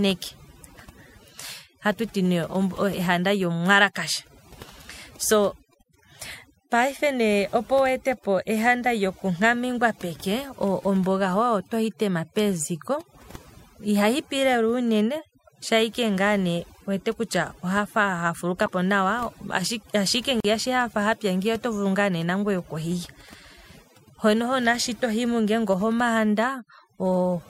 ohatu ti ne ehanda lyomuwalakasha, so, opo weetepo ehanda lyoku nkamingwa peke, omboga hohe otohi tema peziko, iha hipi lela uunene, sha ike wafa wu wete kutya ohafa hafulukapo nawa, ashike shi hafa hapya ngiya oto vulu ngaa nangweye oku hilya, sho naho to himu ngeenge oho mahanda, oto